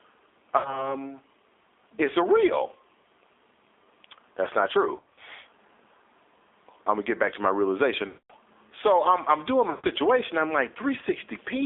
um, it's a reel. That's not true. I'm gonna get back to my realization So I'm I'm doing my situation. I'm like 360p.